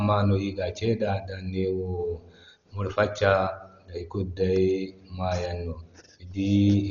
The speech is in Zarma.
amano kan iri ga ke da don ne wo murfaca da ikulu day mayan no. Ni dii